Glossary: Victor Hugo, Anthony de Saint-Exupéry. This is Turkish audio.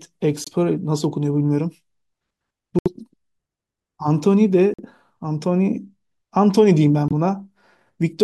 Saint-Exupéry nasıl okunuyor bilmiyorum. Bu Anthony de Anthony Anthony diyeyim ben buna. Victor